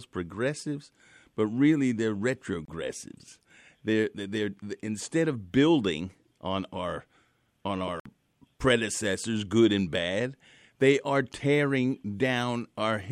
progressives, but really they're retrogressives. They're, they're, instead of building on our on our predecessors, good and bad, they are tearing down our